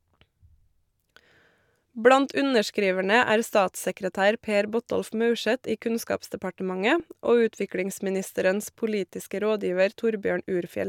Blant underskriverne er statssekretær Per Botolf Maurseth i Kunnskapsdepartementet og utviklingsministerens politiske rådgiver Torbjørn Urfjell.